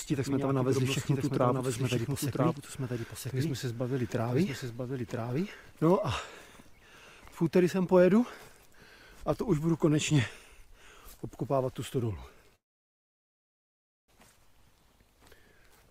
takový nějaký drobnosti, tak jsme tam navezli všechnu tu trávu, co jsme tady posekli. Takže jsme se zbavili trávy. No a v úterý sem pojedu a to už budu konečně obkopávat tu stodolu.